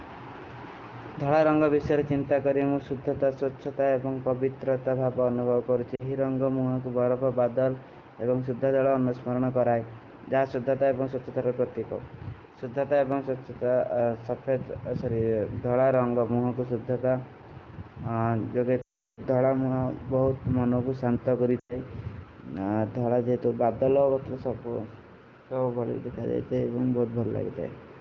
ଧଲାରଂଗ ଵିଷ୍ର ଚୀନତା କରେଂଗୁ ସୁଝ୍ଧତା, ସୋଚ୍ଚତା ଏବଂଗ ପଵିତ୍ରତା ଭାପା ଵଣଵାଵ କର। ଚେହୀ ରଂଗ ମୁଃହା କୁବରାପଵାଦଲ ଏବଂଗ ସୁଝ୍ଧା ଜଡା ଅନସ୍ମରଣା କରାଈ। ଜାଏ ସୁଝ୍ଧତା ଏବଂଗ ସୁଚ୍ଚତା ରେପତିକୋ। ସୁଦ୍ଧତା ଏବଂ ସଚ୍ଚତା ସଫେଟ ଧଳା ରାଂଗ ମୁହା କୋ ସୁଦ୍ଧତା ଜୋ କହତେ ଧଳା ମୁହା ବହୁତ ମନୋଂ କୋ ସଂତ୍ଯା କରୀ ଧଳା ଜେତୋ ବାଦଲ ଆଉରତର ସବକୋ ପ୍ରଵାଲୀ ଦିଖା ଜାଯତେ ଏବଂ ବହୁତ ବହୁତ ଲଗତେ ହୈ।